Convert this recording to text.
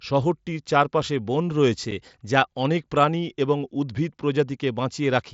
শহরটির চারপাশে বন রয়েছে যা অনেক প্রাণী এবং উদ্ভিদ প্রজাতিকে বাঁচিয়ে রাখে।